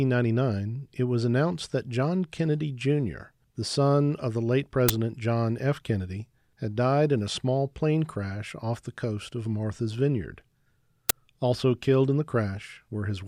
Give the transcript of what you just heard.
1999, it was announced that John Kennedy Jr the son of the late President John F. Kennedy, had died in a small plane crash off the coast of Martha's Vineyard. Also killed in the crash were his